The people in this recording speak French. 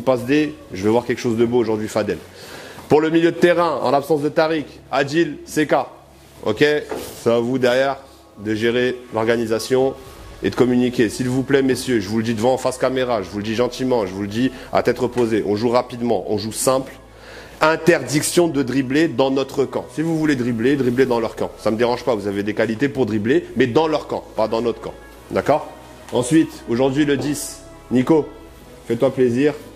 passe D. Je vais voir quelque chose de beau aujourd'hui, Fadel. Pour le milieu de terrain, en l'absence de Tariq, Adil, Seka. Ok, c'est à vous derrière de gérer l'organisation, et de communiquer. S'il vous plaît, messieurs, je vous le dis devant en face caméra, je vous le dis gentiment, je vous le dis à tête reposée. On joue rapidement, on joue simple. Interdiction de dribbler dans notre camp. Si vous voulez dribbler, dribbler dans leur camp. Ça ne me dérange pas, vous avez des qualités pour dribbler, mais dans leur camp, pas dans notre camp. D'accord Ensuite, aujourd'hui le 10. Nico, fais-toi plaisir.